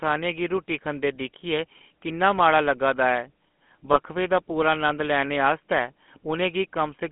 करसानें गी रुट्टी खंदे दिक्खियै किन्ना माड़ा लग्गा दा ऐ। वक्फे दा पूरा नंद लैने आस्तै उʼनें गी कम-स-कम